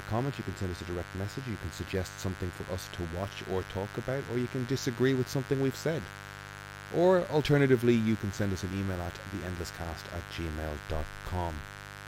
comment, you can send us a direct message, you can suggest something for us to watch or talk about, or you can disagree with something we've said. Or alternatively, you can send us an email at theendlesscast at gmail.com.